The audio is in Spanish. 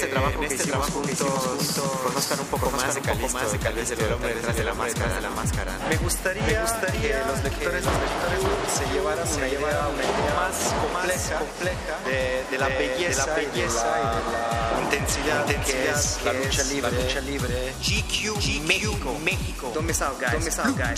que en este trabajo que hicimos juntos conozcan un poco más de Calisto, tal vez el hombre detrás de la máscara, ¿no? Me gustaría que los lectores de GQ se llevaran una idea un poco más compleja de la belleza y de la intensidad que es la lucha libre. GQ Mexico. Don't miss out, guys.